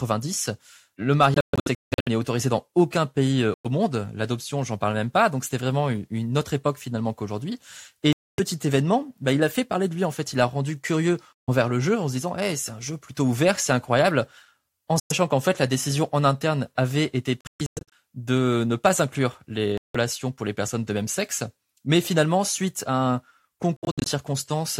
90 le mariage homosexuel n'est autorisé dans aucun pays euh, monde. L'adoption, j'en parle même pas. Donc c'était vraiment une autre époque finalement qu'aujourd'hui. Et petit événement, bah, il a fait parler de lui. En fait, il a rendu curieux envers le jeu en se disant, hey, c'est un jeu plutôt ouvert, c'est incroyable. En sachant qu'en fait, la décision en interne avait été prise de ne pas inclure les relations pour les personnes de même sexe. Mais finalement, suite à un concours de circonstances,